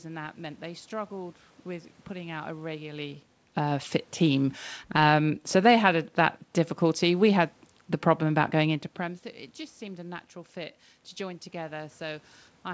and that meant they struggled with putting out a regularly uh, fit team. Um, so they had a, that difficulty. We had the problem about going into prem. So it just seemed a natural fit to join together. So I